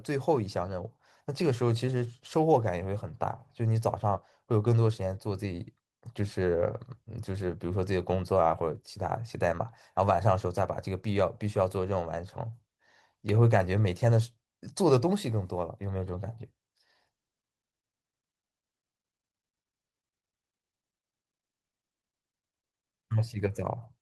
最后一项任务，那这个时候其实收获感也会很大，就你早上会有更多时间做自己，就是嗯就是比如说自己的工作啊，或者其他写代码，然后晚上的时候再把这个必要必须要做的任务完成，也会感觉每天的事做的东西更多了，有没有这种感觉？冲洗个澡。